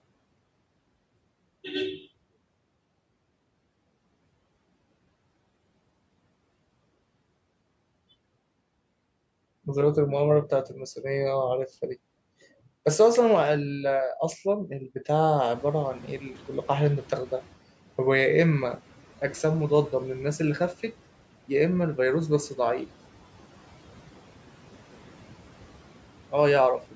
نظرية المؤامرة بتاعت الماسونية اه عارفها دي بس أصلا ال- أصلا البتاع عبارة عن إيه ال- كل قاعدة أنت بتاخدها هو يا إما أجسام مضادة من الناس اللي خفت يا إما الفيروس بس ضعيف اه يعرف